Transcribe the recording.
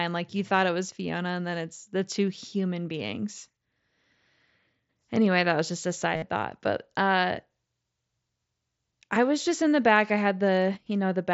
like you thought it was fiona and then it's the two human beings Anyway, that was just a side thought, but uh I was just in the back. I had the, you know, the